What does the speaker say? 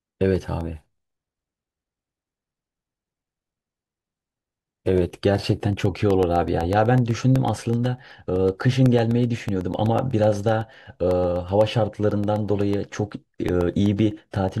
evet abi. Evet gerçekten çok iyi olur abi ya. Ya ben düşündüm aslında e, kışın gelmeyi düşünüyordum ama biraz da e, hava şartlarından dolayı çok e, iyi bir tatil